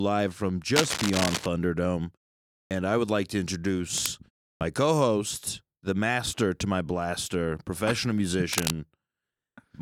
live from just beyond Thunderdome, and I would like to introduce my co host, the master to my blaster, professional musician,